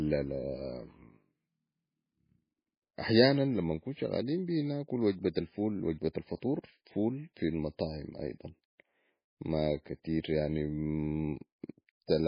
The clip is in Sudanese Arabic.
أحيانا لمن نكون شغالين بناكل وجبت الفطور في المطاعم فول أيضا ما كتير يعني زي